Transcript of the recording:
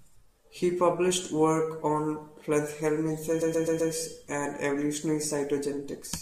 He published work on platyhelminths and evolutionary cytogenetics.